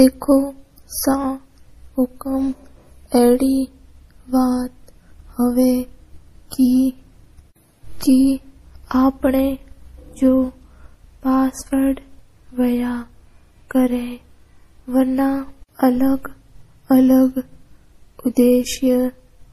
देखो सा हुकूम अपन पासपोर्ट हवा जाका रा अलग अलग उद्देश्य